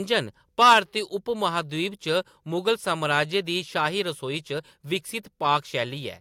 व्यंजन भारती उपमहाद्वीप च मुगल साम्राज्य दी शाही रसोई च विकसत पाक शैली ऐ।